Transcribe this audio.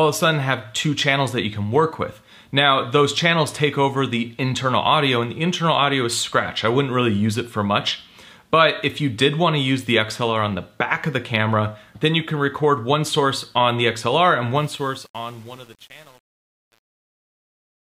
all of a sudden have two channels that you can work with. Now, those channels take over the internal audio, and the internal audio is scratch. I wouldn't really use it for much. But if you did want to use the XLR on the back of the camera, then you can record one source on the XLR and one source on one of the channels that's coming in the side of your